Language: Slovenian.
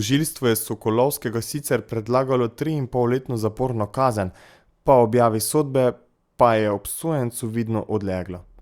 Tožilstvo je Sokolovskega sicer predlagalo triinpolletno zaporno kazen, po objavi sodbe pa je obsojencu vidno odleglo.